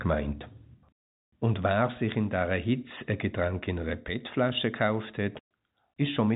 gemeint. Und wer sich in dieser Hitze ein Getränk in einer PET-Flasche gekauft hat, ist schon mit